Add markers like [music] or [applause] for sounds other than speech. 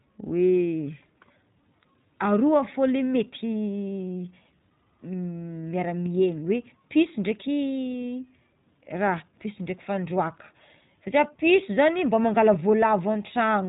hoe aroa fô le mety [hesitation] miara-miegny piso ndraiky raha piso ndraiky fandroàka satria piso zany mba mangala voalavo an-tragno